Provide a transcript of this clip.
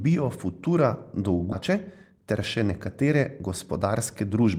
Bio futura dolguje plače, ter še nekatere gospodarske družbe.